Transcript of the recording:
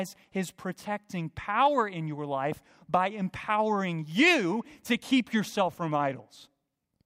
His protecting power in your life by empowering you to keep yourself from idols.